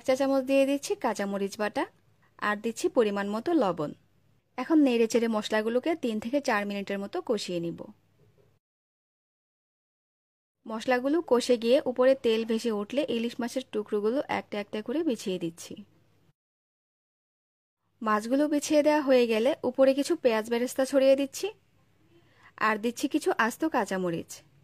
চা চামচ দিয়ে দিচ্ছি কাঁচামরিচ বাটা আর দিচ্ছি পরিমাণ মতো লবণ এখন নেড়ে চেড়ে মশলাগুলোকে তিন থেকে চার মিনিটের মতো কষিয়ে নিব মশলাগুলো কষে গিয়ে উপরে তেল ভেসে উঠলে ইলিশ মাছের টুকরোগুলো একটা একটা করে বিছিয়ে দিচ্ছি মাছগুলো বিছিয়ে দেওয়া হয়ে গেলে উপরে কিছু পেঁয়াজ বেরেস্তা ছড়িয়ে দিচ্ছি আর দিচ্ছি কিছু আস্ত কাঁচামরিচ